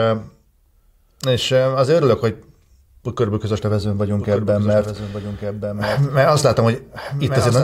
eh, és eh, az örülök, hogy körülbelül közös nevezőn vagyunk ebben, mert, mert azt látom, hogy itt azért